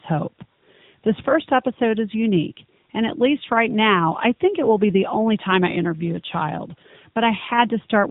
hope. This first episode is unique, and at least right now, I think it will be the only time I interview a child. But I had to start